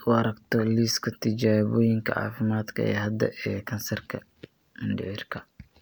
u aragto liiska tijaabooyinka caafimaad ee hadda ee kansarka mindhicirka.